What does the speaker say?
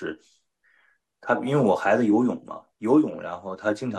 屎，他因为我孩子游泳嘛，游泳然后他经